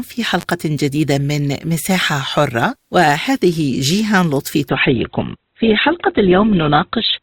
في حلقه جديده من مساحه حره وهذه جيهان لطفي تحييكم. في حلقه اليوم نناقش